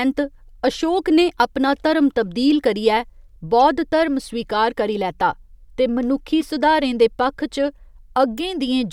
परैंत्त अशोक ने अपना धर्म तब्दील करियै बौद्ध धर्म स्वीकार करी लैता, ते मनुक्खी सुधारें दे पक्ख च अग्गें दियें